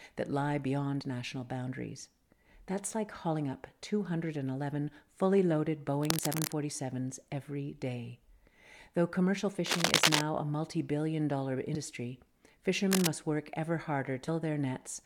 that lie beyond national boundaries. That's like hauling up 211 fully loaded Boeing 747s every day. Though commercial fishing is now a multi billion dollar industry, fishermen must work ever harder to fill their nets